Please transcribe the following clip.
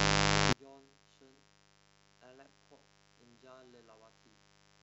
Bjorn Shen Alec Kuok and Jah Lelawati